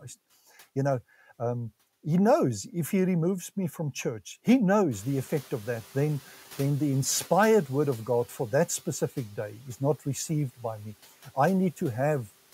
Christ. You know, um, he knows if he removes me from church, he knows the effect of that. Then, then the inspired word of God for that specific day is not received by me. I need to have